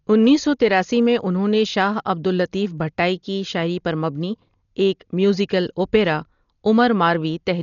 انیس سو تراسی میں انہوں شاہ عبد اللطیف بھٹائی کی شاعری پر مبنی ایک میوزیکل اوپیرا عمر ماروی تحریر